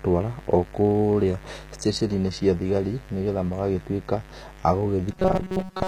o kũũrĩa stationinĩ cia thigari, nĩ getha magagĩtwĩka a gũgĩthitangwo kana